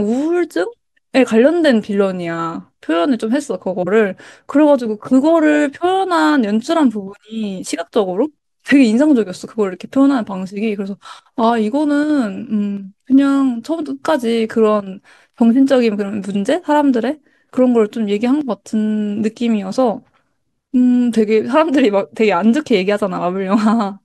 우울증에 관련된 빌런이야. 표현을 좀 했어, 그거를. 그래가지고 그거를 표현한 연출한 부분이 시각적으로 되게 인상적이었어. 그걸 이렇게 표현하는 방식이. 그래서 아, 이거는 음, 그냥 처음부터 끝까지 그런 정신적인 그런 문제, 사람들의 그런 걸 좀 얘기한 것 같은 느낌이어서 음, 되게 사람들이 막 되게 안 좋게 얘기하잖아, 마블 영화.